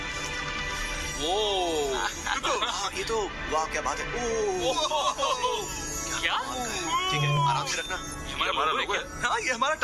वो ये तो वाह क्या बात है ओ, oh, oh. oh, क्या ठीक है आराम से रखना हमारा लोगो है हाँ ये हमारा